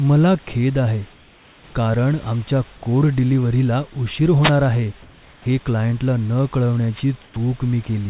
मला खेद आहे, कारण आमच्या कोड डिलिव्हरीला उशीर होणार आहे हे क्लायंटला न कळवण्याची चूक मी केली.